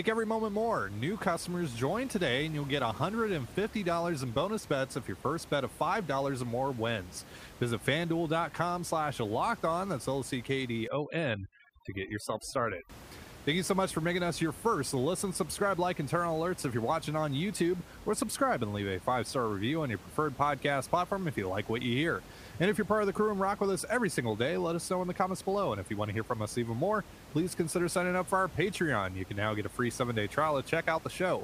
every moment more. New customers join today and you'll get $150 in bonus bets if your first bet of $5 or more wins. Visit fanduel.com slash locked on, that's L C K D O N, to get yourself started. Thank you so much for making us your first listen, subscribe, like, and turn on alerts if you're watching on YouTube, or subscribe and leave a five star review on your preferred podcast platform if you like what you hear. And if you're part of the crew and rock with us every single day, let us know in the comments below. And if you want to hear from us even more, please consider signing up for our Patreon. You can now get a free seven day trial to check out the show.